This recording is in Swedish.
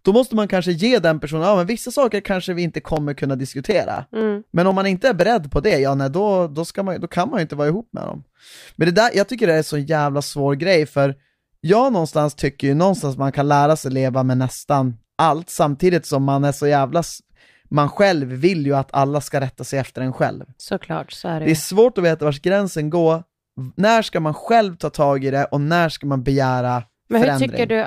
Då måste man kanske ge den personen, ja men vissa saker kanske vi inte kommer kunna diskutera. Mm. Men om man inte är beredd på det, ja nej, då, då, ska man, då kan man ju inte vara ihop med dem. Men det där, jag tycker det är en så jävla svår grej, för jag någonstans tycker ju någonstans man kan lära sig leva med nästan allt, samtidigt som man är så jävla man själv vill ju att alla ska rätta sig efter en själv. Såklart, så är det. Det är svårt att veta var gränsen går, när ska man själv ta tag i det och när ska man begära Men hur förändring? tycker du